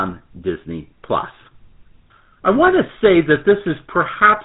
Disney Plus. I want to say that this is perhaps